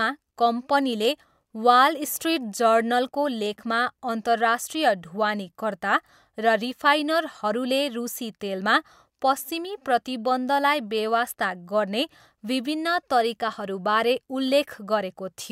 कम्पनीले Wall Street जर्नलको लेखमा अन्तर्राष्ट्रिय ढुवानीकर्ता र रिफाइनरहरूले रुसी तेलमा पश्चिमी प्रतिबन्धलाई बेवास्ता गर्ने विभिन्न तरिकाहरूबारे उल्लेख गरेको